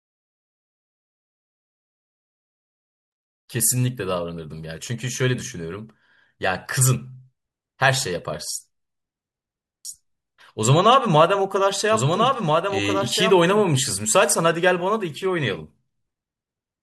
Kesinlikle davranırdım ya. Çünkü şöyle düşünüyorum. Ya kızın her şey yaparsın. O zaman abi madem o kadar şey yaptın. E, ikiyi de oynamamışız. Müsaitsen hadi gel bana da ikiyi oynayalım.